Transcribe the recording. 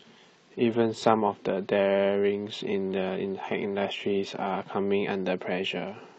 even some of the darlings in the tech industry are coming under pressure